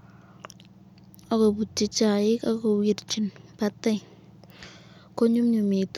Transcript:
akobutyi chaik akowirchin batei ,konyumnyumitu